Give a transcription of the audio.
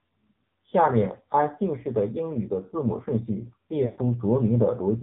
下面按姓氏的英语的字母顺序列出着名的逻辑